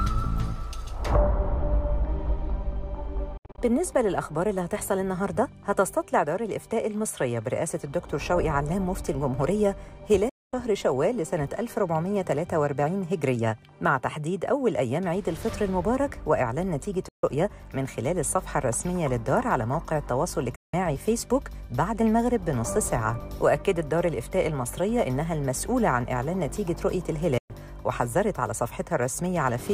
بالنسبة للأخبار اللي هتحصل النهاردة هتستطلع دار الإفتاء المصرية برئاسة الدكتور شوقي علام مفتي الجمهورية هلال شهر شوال لسنة 1443 هجرية مع تحديد أول أيام عيد الفطر المبارك وإعلان نتيجة الرؤية من خلال الصفحة الرسمية للدار على موقع التواصل الاجتماعي فيسبوك بعد المغرب بنص ساعة وأكدت دار الإفتاء المصرية إنها المسؤولة عن إعلان نتيجة رؤية الهلال وحذرت على صفحتها الرسمية على